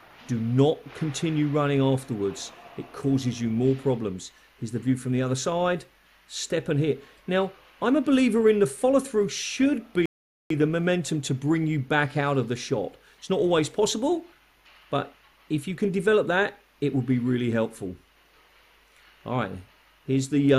Do not continue running afterwards. It causes you more problems. Here's the view from the other side. Step and hit. Now, I'm a believer in the follow through should be the momentum to bring you back out of the shot. It's not always possible, but if you can develop that, it will be really helpful. All right, here's the